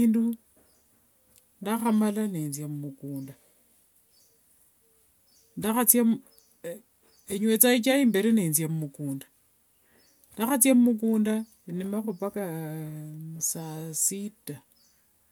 ndakhamala nenzia mumukunda, nywetjanga ichai mberi khunzie mumukunda, ndakhathia mumukunda, enimekho mpaka saa sita,